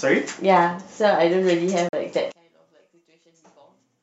ya so I don't really have like that kind of situation before